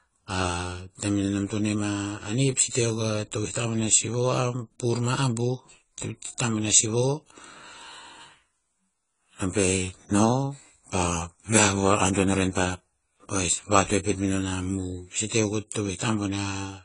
A tem enom tonem a anii, i pasi te a tovih tah boneh a sivo, pur ma ambuh tovih tah boneh a sivo. Be no pa viah va antoen vuren pa- pa oes vatoe pet menon pa muu, si te akuk a tovih tah boneh a